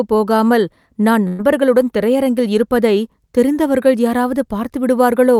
போகாமல் நான் நண்பர்களுடன் திரையரங்கில் இருப்பதை, தெரிந்தவர்கள் யாராவது பார்த்துவிடுவார்களோ...